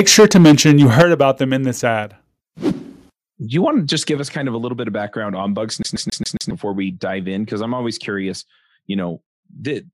sure to mention you heard about them in this ad. Do you want to just give us kind of a little bit of background on Bugsnag before we dive in? Because I'm always curious, you know, did